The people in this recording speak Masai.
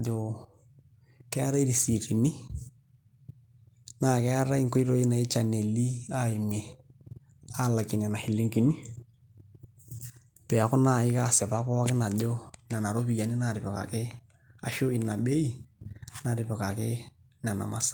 aajo keetai risiitini naa keetai nkoitoi naichaneli aimu aalakie nena shilingini pee eeku naai kaasipak ajo nena iropiyiani ashu ina bei naatipikaki nena masaa.